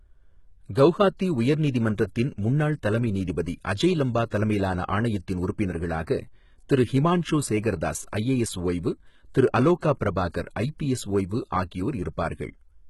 கவுகாத்தி உயர் நீதிமன்றத்தின் முன்னாள் தலைமை நீதிபதி அஜய் லம்பா தலைமையிலான ஆணையத்தின் உறுப்பினர்களாக திரு ஹிமான்ஷு சேகர் தாஸ், ஐஏஎஸ் ஓய்வு, திரு அலோகா பிரபாகர், ஐபிஎஸ் ஓய்வு ஆகியோர் இருப்பார்கள்